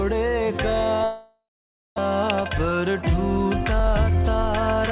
का पर टूटा